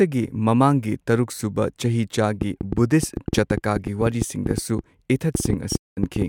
ꯃꯃꯥꯡꯒꯤ ꯇꯔꯨꯛ ꯁꯨꯕ ꯆꯍꯤꯆꯥꯒꯤ ꯕꯨꯙꯤꯁꯠ ꯖꯇꯀꯒꯤ ꯋꯥꯔꯤꯁꯤꯡꯗꯁꯨ ꯏꯊꯠꯁꯤꯡ ꯑꯁꯤ ꯄꯟꯈꯤ꯫